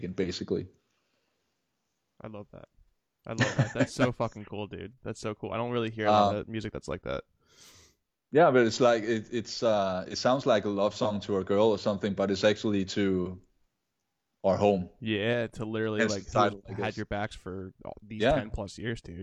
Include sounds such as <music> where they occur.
basically. I love that. I love that. That's so <laughs> fucking cool, dude. That's so cool. I don't really hear uh, music that's like that. Yeah, but it's like it, it's uh, it sounds like a love song to a girl or something, but it's actually to our home. Yeah, to literally it's like title, had your backs for these yeah. ten plus years, dude.